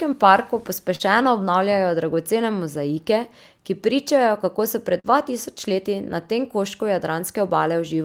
parku pospešeno obnavljajo dragocene mozaike, ki pričajo, kako so pred dva tisoč leti na tem koščku jadranske obale